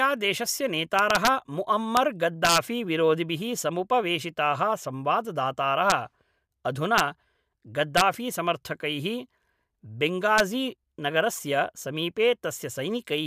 लीबियादेशस्य नेतारः मुअम्मर् गद्दाफीविरोधिभिः समुपवेशिताः संवाददातारः अधुना गद्दाफीसमर्थकैः बेङ्गाज़ीनगरस्य समीपे तस्य सैनिकैः